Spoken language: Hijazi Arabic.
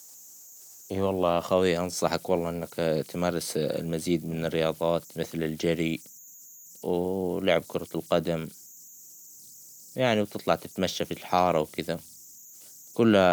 يلا أخوى أنصحك والله إنك تمارس المزيد من الرياظات مثل الجرى ، ولعب كرة القدم يعنى بتطلع تتمشى فى الحارة وكدة، كلها